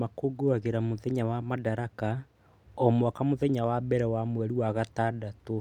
makũngũyagĩra Mũthenya wa Madaraka o mwaka mũthenya wa mbere wa mweri wa gatandatũ